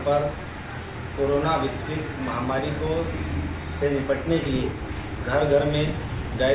पर कोरोना वैश्विक महामारी को से निपटने के लिए घर घर में